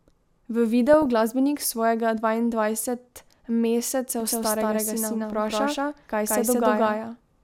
V videu glasbenik svojega dvaindvajset mesecev starega sina vpraša, kaj se dogaja.